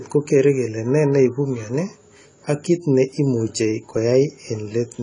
ko kere kele ne neipu mioni ak kit ne imuche koyai en let